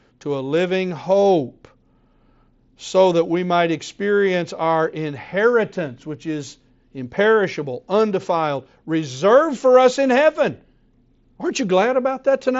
to a living hope, so that we might experience our inheritance, which is imperishable, undefiled, reserved for us in heaven. Aren't you glad about that